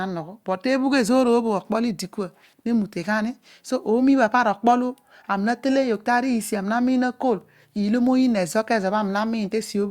anogho but te evhugho bho bho idigh okpo olo idikuana mute ghami omo ibha pi digh okpo ami na keleey namiin idigh